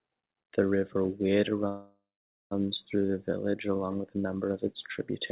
The River Wid runs through the village, along with a number of its